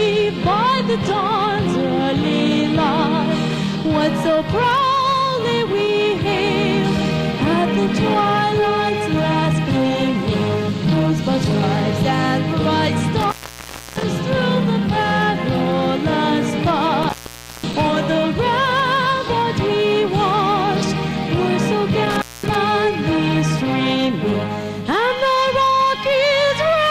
the dawn's early light. What so proud?